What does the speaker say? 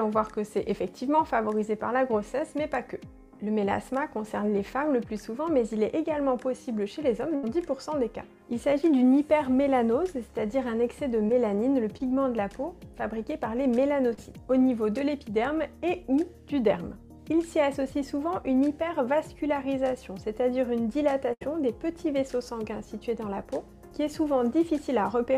voir que c'est effectivement favorisé par la grossesse, mais pas que. Le mélasma concerne les femmes le plus souvent, mais il est également possible chez les hommes dans 10% des cas. Il s'agit d'une hypermélanose, c'est-à-dire un excès de mélanine, le pigment de la peau, fabriqué par les mélanocytes, au niveau de l'épiderme et ou du derme. Il s'y associe souvent une hypervascularisation, c'est-à-dire une dilatation des petits vaisseaux sanguins situés dans la peau, qui est souvent difficile à repérer